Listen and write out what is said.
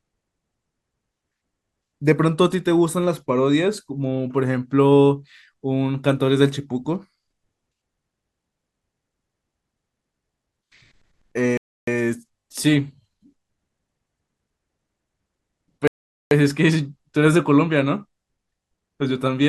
De pronto a ti te gustan las parodias, como por ejemplo un Cantores del Chipuco. Eh, sí, pues es que sí, tú eres de Colombia, ¿no? Pues yo también.